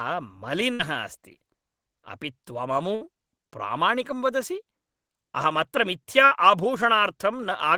मलिनः अस्ति, अपि त्वममुं प्रामाणिकं वदसि? अहं अत्र मिथ्या आभूषणार्थं न